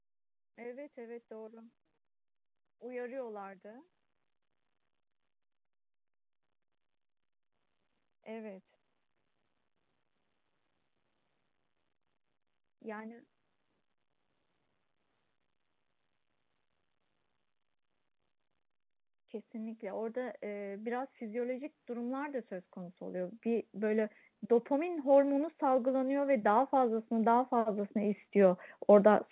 Evet evet doğru. uyarıyorlardı. Evet. Yani kesinlikle orada e, biraz fizyolojik durumlar da söz konusu oluyor. Bir böyle dopamin hormonu salgılanıyor ve daha fazlasını daha fazlasını istiyor. Orada